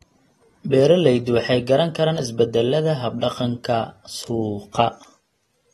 Beeraleydu waxay garan karaan isbeddellada hab-dhaqanka suuqa.